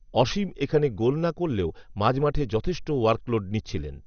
অসীম এখানে গোল না করলেও মাঝমাঠে যথেষ্ট ওয়ার্ক লোড নিচ্ছিলেন